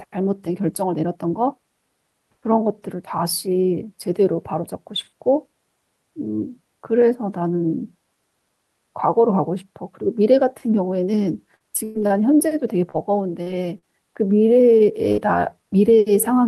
잘못된 결정을 내렸던 거 그런 것들을 다시 제대로 바로잡고 싶고, 음, 그래서 나는 과거로 가고 싶어. 그리고 미래 같은 경우에는 지금 난 현재도 되게 버거운데 그 미래의 나 미래의